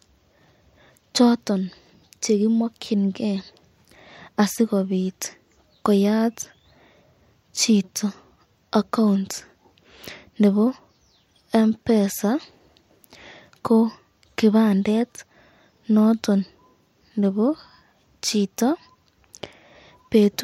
Choton chekimakyinike asikobit koyat chito account nebo Mpesa ko kibandet noton nebo chito, betut